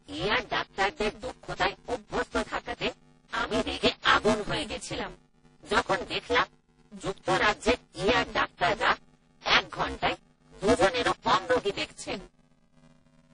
ER ডাক্তারদের দক্ষতায় অভ্যস্ত থাকাতে আমি রেগে আগুন হয়ে গেছিলাম যখন দেখলাম যুক্তরাজ্যের ইআর ডাক্তাররা এক ঘণ্টায় দুজনেরও কম রোগী দেখছেন।